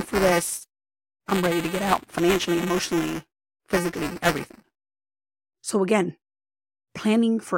for this. I'm ready to get out financially, emotionally, physically, everything. So, again, planning for